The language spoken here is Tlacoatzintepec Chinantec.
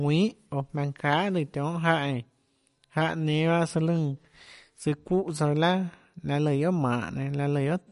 ðuinhà oå jmaønã çahà lùã tionhâ jáhã eínã jáhã nénâ bahâ søã lùnã søã çúhã tsouã iâ laà laê lùã guiohà manhå nénâ laê lù guiohà